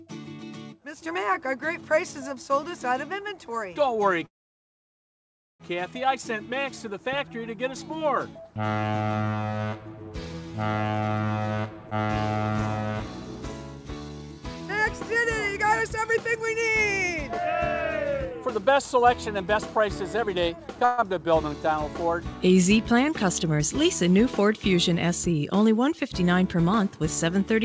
Mr. Mac, our great prices have sold us out of inventory. Don't worry, Kathy. I sent Max to the factory to get us more. Max did it! He got us everything we need! Yay! For the best selection and best prices every day, Come to Bill MacDonald Ford. AZ plan customers lease a new Ford Fusion SE, only 159 per month with 739